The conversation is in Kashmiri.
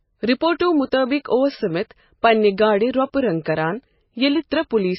رِپورٹَو مُطٲبِق اوس سِمتھ پنِنہِ گاڑِ رۄپہٕ رنٛگ کران ییٚلہِ ترٛےٚ پولیس